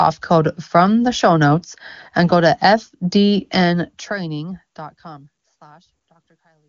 off code from the show notes and go to fdntraining.com slash Dr. Kylie